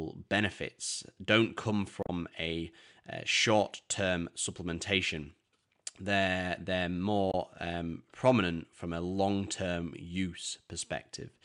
benefits don't come from a, a short term supplementation. They're they're more um, prominent from a long term use perspective.